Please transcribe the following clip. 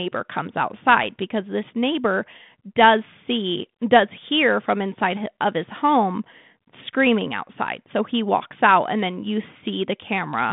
neighbor comes outside because this neighbor does see, does hear from inside of his home screaming outside. So he walks out, and then you see the camera